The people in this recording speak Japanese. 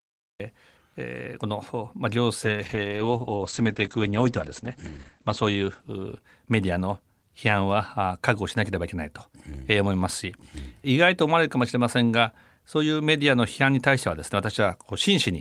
えーえー、この、まあ、行政を進めていく上においてはですね、まあ、そういうメディアの批判は覚悟しなければいけないと、えー、思いますし意外と思われるかもしれませんがそういうメディアの批判に対してはですね私はこう真摯に、